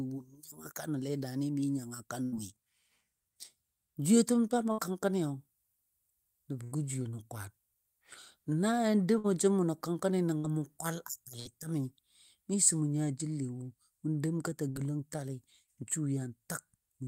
woi, wum mʊn nyanga kanole daani mi nyanga kan woi. Jwiyetəm twamɔ kəngkəni nəbə gə jwiyo nən kwan, na yɔ dou mou jə mʊnɔ ke mʊ kwal ta tali təmi miso mʊ nya jalle wo mʊn dəm katɔ gələng tali an su yan tək mʊ